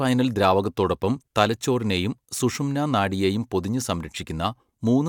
ദ്രാവകത്തോടൊപ്പം തലച്ചോറിനെയും സുഷുമ്നാ നാഡിയെയും പൊതിഞ്ഞ് സംരക്ഷിക്കുന്ന മൂന്ന്